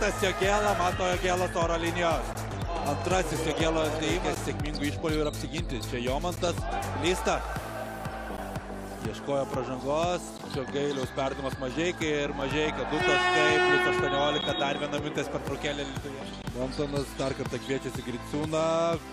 Jogėla, mato Jogėlas oro linijos. Antrasis Jogėlos dėjimas, sėkmingų išpolių ir apsiginti. Čia Jomantas klysta. Ieškojo pražangos, čia gailiaus perdimas Mažeikai ir Mažeikai 2 taškai, plus 18, dar viena mintės per trukėlį Lietuvoje. Bontonas dar kartą kviečiasi Griciūną,